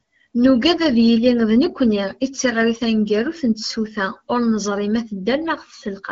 Nugad ad yili d nekkni i d tiɣri taneggarut n tsuta ur neẓri ma tedder neɣ tesselqaf.